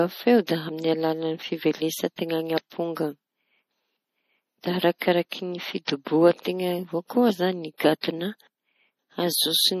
feo da amin'ny alala fivelesan-teña ny amponga. Da arakaraky fidoboa-teña avao koa zañy gadona ajotsoñy